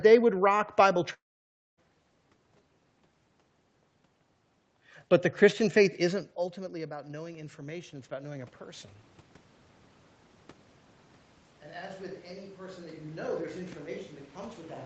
they would rock Bible trivia But the Christian faith isn't ultimately about knowing information, it's about knowing a person. And as with any person that you know, there's information that comes with that, but it